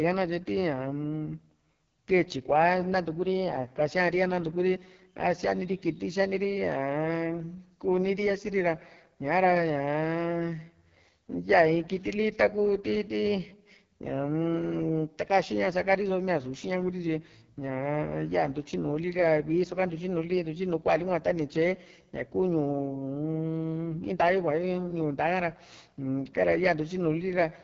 ha´nakatye ti´ñaa umm kee tyikua nantukuri ña kasiari a nantukuri a saini ri kiti a siani ri ñaa kuu niri sia´si ri´a ñaa´ra ñaa yaa´in kiti li taku ti ti ñaa-m taka xiña sakari riso míaa i´su xiña Kuri tyi ñaa yaa ntutyinuli ri ra vii so ka ntutyinuli ri ntutyinu kuali hua ta ni tyae ñaku ñu´u uu-n intayo kuaayo ñu´u nta´a ka´ra unikara ya ntutyinuli ri ra